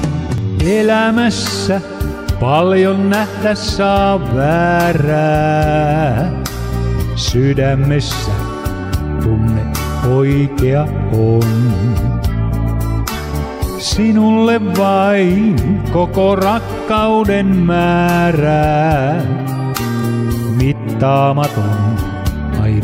Elämässä paljon nähdä saa väärää. Sydämessä tunne oikea on. Sinulle vain koko rakkauden määrää. Mittaamaton aina